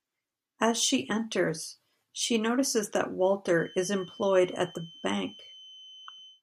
As she enters, she notices that Walter is employed at the bank.